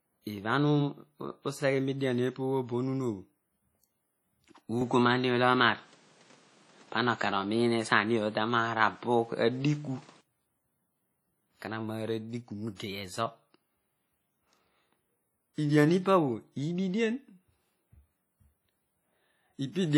ibhanu beghe nonunu obho ukoor nadiolo anaar pana okar oniin ozo awiobho takari anar abugh adiku aka anaar adiku nogeyezor idian ipabho ubi edian ipa